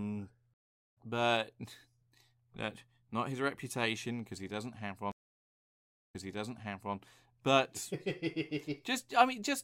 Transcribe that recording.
but not his reputation because he doesn't have one. But just, I mean, just